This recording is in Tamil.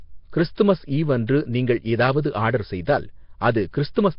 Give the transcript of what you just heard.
கிறிஸ்துமஸ் ஈவ் அன்று நீங்கள் ஏதாவது ஆர்டர் செய்தால், அது கிறிஸ்துமஸ்